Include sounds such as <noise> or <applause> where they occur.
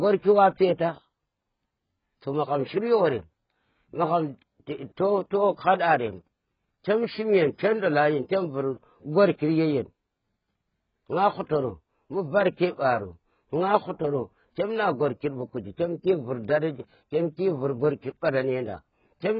Gwarki wa peta <unintelligible> magham shiyo rem, magham to to handa rem chem shiim yen, chem ndola yen, chem vur gwarkir ya yen nna hutoro mbu barke ɓaro nga hutoro chem na gwarkir ɓu kuji, chem ki vur <hesitation> gwarkir ɓaran yanda chem